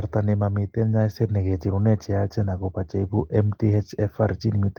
kasarta ni mamiten ny'ayseet ne kicherune cheyachen akopo che ibu MTHFR gene